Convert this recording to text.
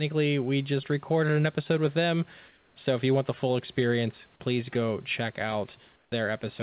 Technically, we just recorded an episode with them. So if you want the full experience, please go check out their episode.